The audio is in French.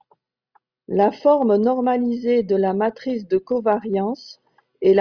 La forme normalisée de la matrice de covariance est la